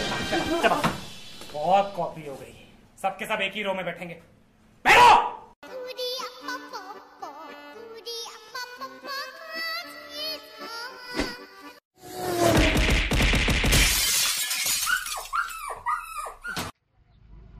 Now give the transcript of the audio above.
बहुत कॉपी हो गई सबके सब एक ही रो में बैठेंगे